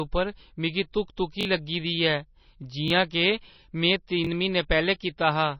उप्पर मिगी धुक-धुकी लग्गी दी ऐ, जिʼयां के मैं तिन म्हीने पैह्‌लें कीता हा।